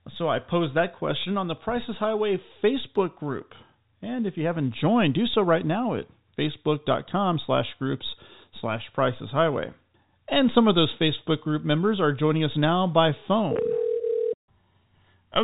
So I posed that question on the Prices Highway Facebook group. And if you haven't joined, do so right now at facebook.com slash groups slash prices highway. And some of those Facebook group members are joining us now by phone.